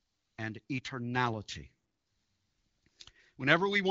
and eternality. Whenever we wonder